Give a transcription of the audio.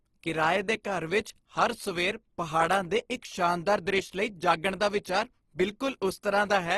ਕਿਰਾਏ ਦੇ ਘਰ ਵਿੱਚ ਹਰ ਸਵੇਰ ਪਹਾੜਾਂ ਦੇ ਇੱਕ ਸ਼ਾਨਦਾਰ ਦ੍ਰਿਸ਼ ਲਈ ਜਾਗਣ ਦਾ ਵਿਚਾਰ ਬਿਲਕੁਲ ਉਸ ਤਰ੍ਹਾਂ ਦਾ ਹੀ ਹੈ